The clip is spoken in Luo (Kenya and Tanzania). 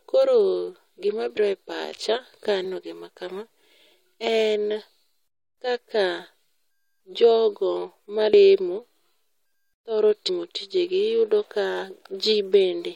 Koro gi ma biro e pacha ka neno gi ma kama en kaka jogo ma lemo thoro timo tije gi. Iyudo ka ji be